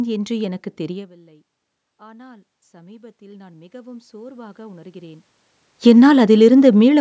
என்று எனக்குத் தெரியவில்லை, ஆனால் சமீபத்தில் நான் மிகவும் சோர்வாக உணர்கிறேன், என்னால் அதிலிருந்து மீள